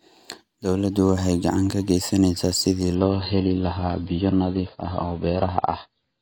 Dawladdu waxay gacan ka geysanaysaa sidii loo heli lahaa biyo nadiif ah oo beeraha ah.